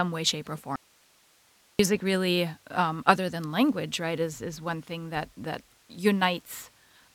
way, shape, or form. music really, um, other than language, right, is, is one thing that, that unites